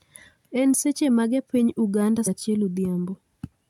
En seche mage piny ugannda gachiel odhiambo